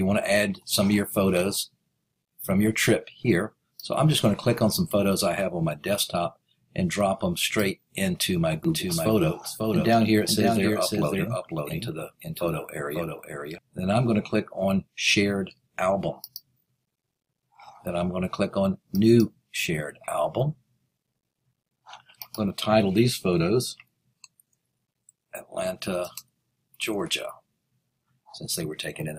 want to add some of your photos from your trip here. So I'm just going to click on some photos I have on my desktop and drop them straight into my Google's photo. And down here it says they're uploading into the photo area. Then I'm going to click on shared album. Then I'm going to click on new shared album. I'm going to title these photos Atlanta, Georgia, since they were taken in